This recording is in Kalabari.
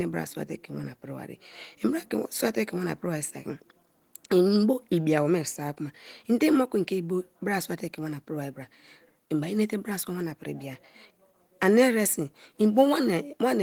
barasute ke wana pri marie mbrasua te ke wana pri ma saki bo ibi awome so kuma ende mo ku ike bu brasua te ke wana pri ma bra? Mbai inete brasua wana